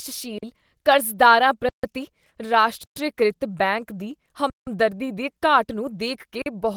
ਕਰਜ਼ਦਾਰਾਂ ਪ੍ਰਤੀ ਰਾਸ਼ਟਰੀਕ੍ਰਿਤ ਬੈਂਕ ਦੀ ਹਮਦਰਦੀ ਦੀ ਘਾਟ ਨੂੰ ਦੇਖ ਕੇ